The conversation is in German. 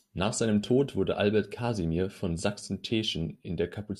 Nach seinem Tod wurde Albert Kasimir von Sachsen-Teschen in der